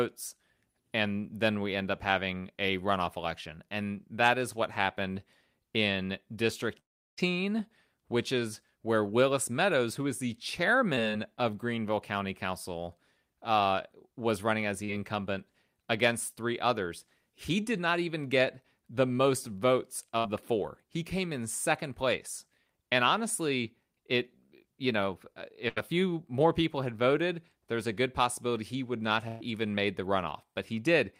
votes, and then we end up having a runoff election. And that is what happened in District 19, which is where Willis Meadows, who is the chairman of Greenville County Council, uh, was running as the incumbent against three others. He did not even get the most votes of the four. He came in second place. And honestly, it you know, uh, if a few more people had voted, there's a good possibility he would not have even made the runoff. But he did.